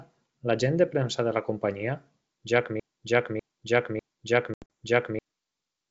l’agent de premsa de la companyia, Jack